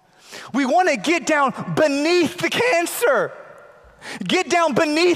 We want to get down beneath the cancer. Get down beneath